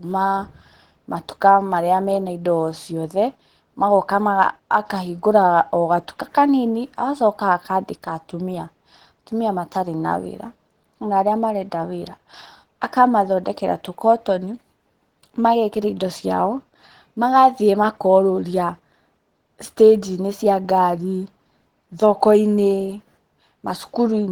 matuka marĩa me na indo ciothe, magoka akahingũra o gatuka kanini, agacoka aka andĩka atumia, atumia matarĩ na wĩra na arĩa marenda wĩra. Akamathondekera tũkotoni, magekĩra indo ciao, magathiĩ makorũria citĩnji-inĩ cia ngari, thoko-inĩ, macukuru-inĩ.